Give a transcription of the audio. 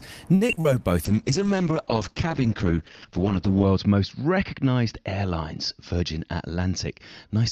Nick Rowbotham is a member of cabin crew for one of the world's most recognised airlines, Virgin Atlantic. Nice